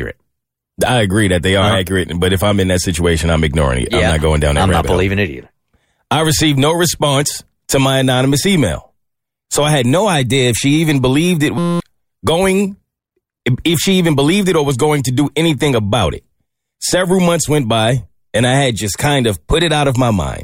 I agree that they are uh-huh. accurate, but if I'm in that situation, I'm ignoring it. Yeah, I'm not going down that I'm not believing hole. it either. I received no response to my anonymous email. So I had no idea if she even believed it going, if she even believed it or was going to do anything about it. Several months went by, and I had just kind of put it out of my mind.